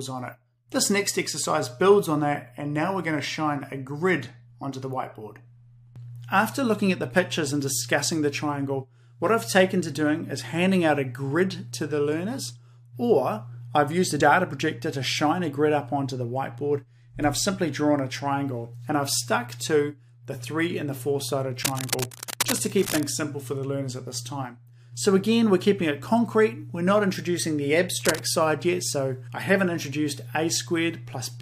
on it. This next exercise builds on that and now we're going to shine a grid onto the whiteboard. After looking at the pictures and discussing the triangle, what I've taken to doing is handing out a grid to the learners or I've used a data projector to shine a grid up onto the whiteboard and I've simply drawn a triangle and I've stuck to the three and the four sided triangle just to keep things simple for the learners at this time. So again, we're keeping it concrete. We're not introducing the abstract side yet, so I haven't introduced a squared plus